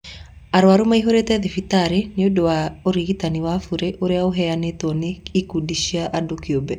Arwaru maihũrĩte thibitarĩ nĩundũ wa ũrigitani wa bure ũria ũraheanwo nĩ ikundi cia andũ kĩũmbe